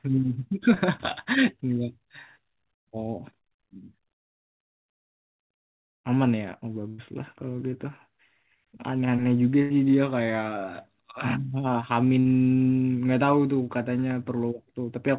Enggak. Oh aman ya, oh bagus lah kalau gitu. aneh-aneh juga sih dia kayak ah, Hamin nggak tahu tuh katanya perlu waktu tapi